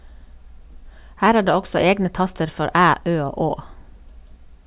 Her er det også egne taster for æ, ø og å.